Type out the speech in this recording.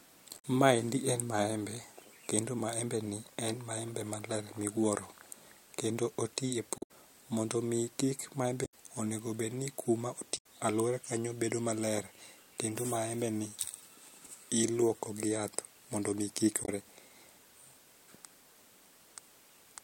Mae eni en maembe kendo maembe ni en maembe maler miwuoro kendo otiye Mondo mi kik maembe , onego bed ni kuma otiye aluora kanyo bedo maler kendo maembe ni iluoko gi yath mondo mi kik